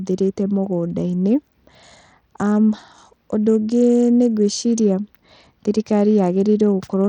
ahũthĩrĩte mũgũnda-inĩ. Ũndũ ũngĩ nĩngwĩciria thirikari yagirĩire gũkorwo